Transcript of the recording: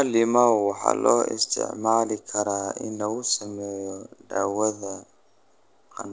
limau waxaa loo isticmaali karaa in lagu sameeyo daawada